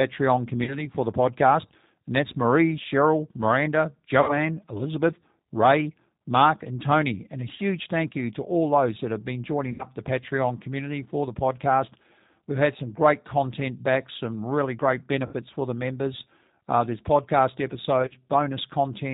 Patreon community for the podcast. And that's Marie, Cheryl, Miranda, Joanne, Elizabeth, Ray, Mark, and Tony. And a huge thank you to all those that have been joining up the Patreon community for the podcast. We've had some great content back, some really great benefits for the members. Uh, there's podcast episodes, bonus content,